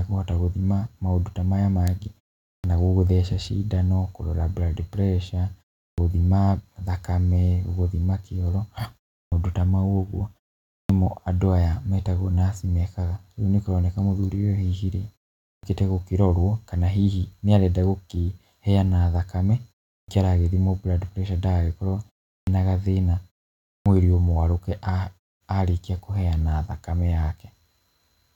akũhota gũthima maũndũ ta maya mangĩ, kana gũgũtheca cindano, kũrora blood pressure, gũgũthima thakame, gũgũthima kĩoro maũndũ ta mau ũguo, nĩmo andũ aya metagwo nurse mekaga, rĩu nĩ kũroneka mũthuri ũyũ hihi okĩte gũkĩrorwo kana hihi nĩ arenda gũkĩheyana thakame, nĩkĩo aragĩthimwo blood pressure ndagagĩkorwo ena gathĩna, mwĩrĩ ũmwarũke arĩkia kũheyana thakame yake.